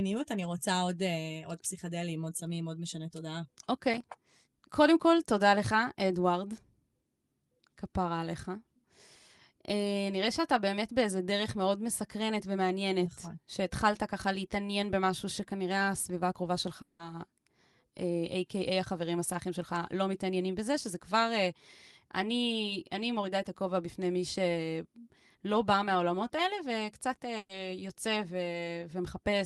מיניות, אני רוצה עוד, אה, עוד פסיכדלים, עוד סמים, עוד משנה תודעה. אוקיי. קודם כל, תודה לך, אדוארד. כפרה עליך. אה, נראה שאתה באמת באיזה דרך מאוד מסקרנת ומעניינת. נכון. שהתחלת ככה להתעניין במשהו שכנראה הסביבה הקרובה שלך, אה, A.K.A החברים הסאחים שלך, לא מתעניינים בזה, שזה כבר... אה, אני, אני מורידה את הכובע בפני מי ש... לא בא מהעולמות האלה, וקצת אה, יוצא ו, ומחפש